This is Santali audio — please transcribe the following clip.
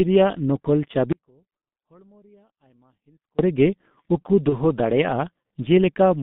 ᱨᱮᱭᱟᱜ ᱱᱚᱠᱚᱞ ᱪᱟᱹᱵᱤᱠᱚ ᱠᱚᱨᱮ ᱜᱮ ᱩᱠᱩ ᱫᱚᱦᱚ ᱫᱟᱲᱮᱭᱟᱜᱼᱟ, ᱡᱮᱞᱮᱠᱟ